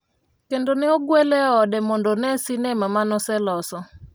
kendo ne ogwele e ode mondo one sinema mano oseloso